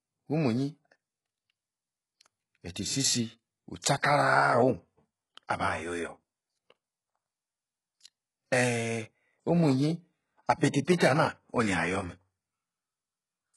o'mwini, e-tisi-si oh-tcha-karaaah ohn abah-yoh-yor, eeeh, omwuinyi apeitei-peitei ah-nah onu-nia-yor meh